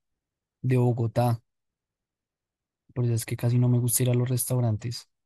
de Bogotá. Por eso es que casi no me gusta ir a los restaurantes.